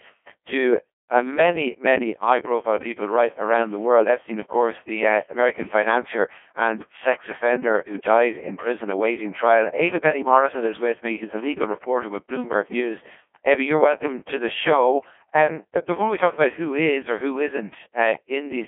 to and many, many high profile people right around the world. Epstein, of course, the uh, American financier and sex offender who died in prison awaiting trial. Ava Benny Morrison is with me, who's a legal reporter with Bloomberg News. Ava, you're welcome to the show. Um, before we talk about who is or who isn't uh, in these